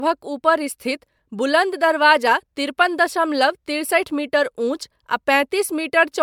ऊपर स्थित बुलन्द दरवाजा तिरपन दशमलव तिरसठि मीटर उंच आ पैतिस मीटर